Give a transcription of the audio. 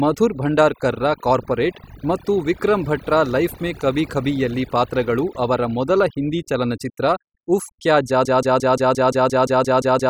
Madhur Bhandarkar ರ Corporate ಮತ್ತು ವಿಕ್ರಮ್ ಭಟ್ ರ ಲೈಫ಼್ ಮೆ ಕಭಿ ಕಭಿ ಯಲ್ಲಿ ಪಾತ್ರಗಳು ಅವರ ಮೊದಲ ಹಿಂದಿ ಚಲನಚಿತ್ರ ಉಫ಼್ ಕ್ಯಾ ಜಾದೂ